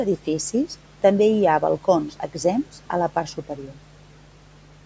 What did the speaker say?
edificis també hi ha balcons exempts a la planta superior.